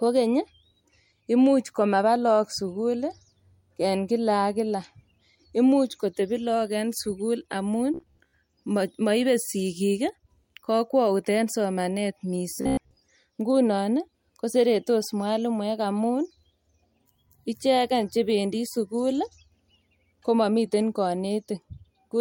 Kogeny, imuch komaba look sugul en kila ak kila. Imuch kitebi look en sugul amun moibe sigik kokwout en somanet mising. Ngunon koseretos mwalimuek amun ichegen chebendi sugul komamiten konetik.